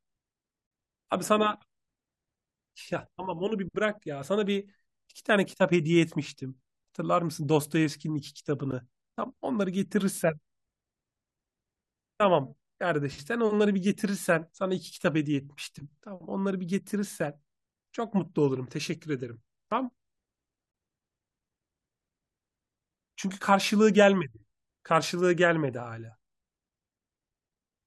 Abi sana Ya tamam onu bir bırak ya. Sana bir iki tane kitap hediye etmiştim. Hatırlar mısın Dostoyevski'nin iki kitabını? Tam onları getirirsen tamam kardeş sen onları bir getirirsen sana iki kitap hediye etmiştim. Tamam onları bir getirirsen çok mutlu olurum. Teşekkür ederim. Tamam. Çünkü karşılığı gelmedi. Karşılığı gelmedi hala.